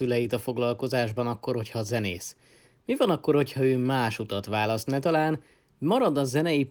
szüleit a foglalkozásban akkor, hogyha zenész? Mi van akkor, hogyha ő más utat választ, ne talán marad a